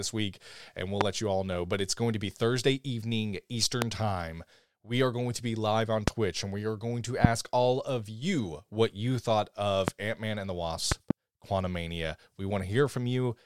this week, and we'll let you all know. But it's going to be Thursday evening Eastern time. We are going to be live on Twitch, and we are going to ask all of you what you thought of Ant Man and the Wasp. Quantumania. We want to hear from you.